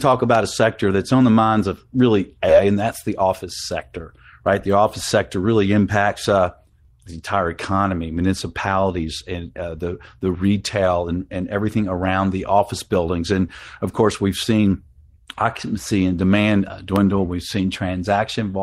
talk about a sector that's on the minds of really and that's the office sector, right? The office sector really impacts uh, the entire economy, municipalities, and uh, the the retail, and and everything around the office buildings. And of course, we've seen occupancy and demand uh, dwindle. We've seen transaction